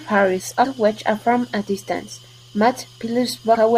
Fairies also watch from a distance: Moth, Peaseblossom, Cobweb